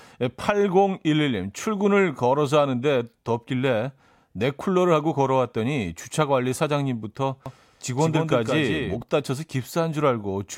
8011님, 예, 출근을 걸어서 하는데 덥길래 내 쿨러를 하고 걸어왔더니 주차관리 사장님부터 직원들까지 목 다쳐서 깁스한 줄 알고